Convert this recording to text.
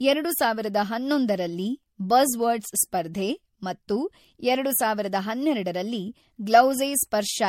೨೦೧೧ ರಲ್ಲಿ ಬಝ್ವರ್ಡ್ಸ್ ಸ್ಪರ್ಧೆ ಮತ್ತು ೨೦೧೨ರಲ್ಲಿ ಗ್ಲೌಸೆಸ್ಪರ್ಷೈರ್